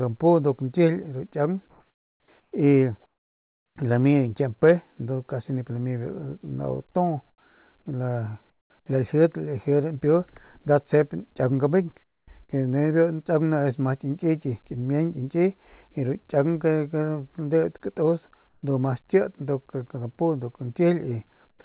dampu nduk nkijil ru chiaugn y lami ñkie mpe cuando casi nip lami biu nau ntu u laljit laji ru rampiu nda tsjep nchiaung gameung que nijiy biu ntsaugn ni mjau ki nkiy ki nmiañ kiñkiy y ru chiaung y ru chiaung ke ndeut katus ndu mas kit nduk kadampu nduk ñkijil